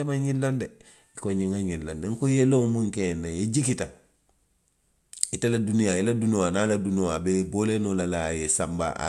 maŋ ňiŋ loŋ de. i ko nňe i ye ňiŋ loŋ ne. Ko i ye i ye loŋo muŋ ke ňiŋ na, i jikita, ate la duniyaa, i la dunoo. a niŋ a la dunoo, a be i boolee noo la le a ye i sanba, a ye